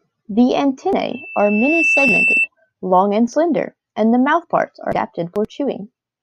The antennae are many-segmented, long and slender, and the mouthparts are adapted for chewing.